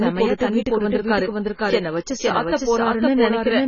செமையா தண்ணி போட்டுட்டு வீட்டுக்கு வந்திருக்காரு. என்ன வச்சு சாத்தப் போறாருன்னு நினைக்கிறேன்.